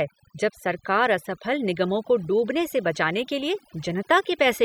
है जब सरकार असफल निगमों को डूबने से बचाने के लिए जनता के पैसे